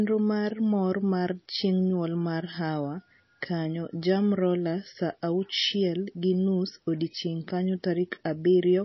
mar mor mar chieng nyuol mar hawa kanyo jam roller saa auchiel gi nus odiechieng kanyo tarik abirio